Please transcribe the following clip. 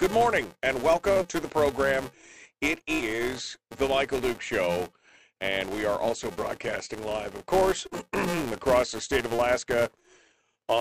Good morning and welcome to the program. It is The Michael Duke Show, and we are also broadcasting live, of course, across the state of Alaska